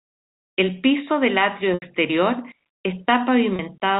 El piso del atrio exterior está pavimentado